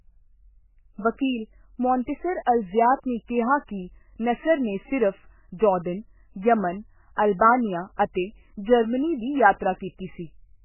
ਵਕੀਲ Montaser al Zayat ਨੇ ਕਿਹਾ ਕਿ ਨਸਰ ਨੇ ਸਿਰਫ ਜਾਰਡਨ, ਯਮਨ, ਅਲਬਾਨੀਆ ਅਤੇ ਜਰਮਨੀ ਦੀ ਯਾਤਰਾ ਕੀਤੀ ਸੀ।